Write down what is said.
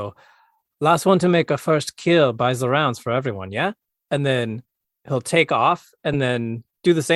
go, last one to make a first kill buys the rounds for everyone, yeah? And then he'll take off and then do the same